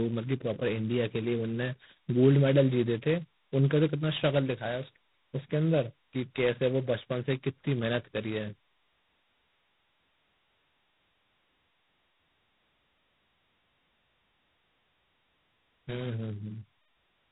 मतलब कि proper India के लिए उनने गोल्ड मेडल जीते थे उनका तो कितना स्ट्रगल दिखाया उस, उसके अंदर कि कैसे वो बचपन से कितनी मेहनत करी है हम्म हम्म